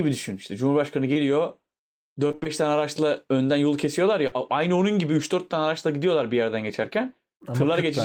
gibi düşün işte Cumhurbaşkanı geliyor 4-5 tane araçla önden yol kesiyorlar ya aynı onun gibi 3-4 tane araçla gidiyorlar bir yerden geçerken. Ama tırlar geçecek